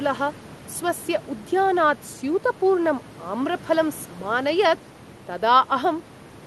स्वस्य उद्यानात् स्यूतपूर्णम् आम्रफलं समानयत्, तदा अहं